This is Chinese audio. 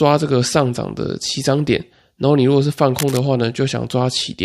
抓这个上涨的起涨点，然后你如果是放空的话呢，就想抓起跌